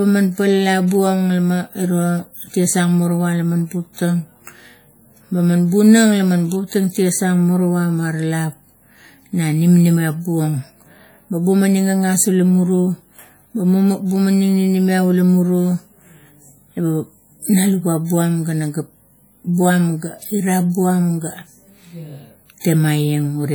ba man palalabuong, la ma, uro ties ang morowa, laman buptang, leman bunang laman buptang ties and morowa, maralap na ninimiap buong. Ba bumaning gagas ula muru ba bumaning ninimiap ula muru na luvap buam ga na gap buam ga irap buam, ga temaieng ure